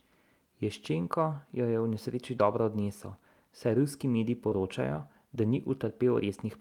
Ješčenko jo je v nesreči dobro odnesel, saj ruski mediji poročajo, da ni utrpel resnih